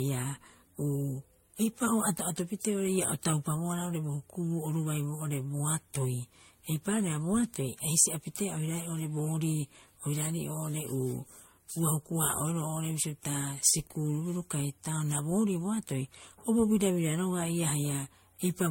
Haia eipa'oo ato'ato pitee oo'ore ia o taupabohara oru bai boo'ore boatoi. Eipaareha boatoi, a hisi'apiteea oiraae boorii oiraarei oo'ore uu ua hukuhaa'oeroo oo'ore bisio pita sikuurubiru kai taun ha boorii boatoi o bo birabira roga'a ii'aa haia, eipa